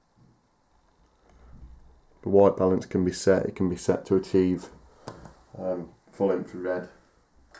The white balance can be set, it can be set to achieve um, full infrared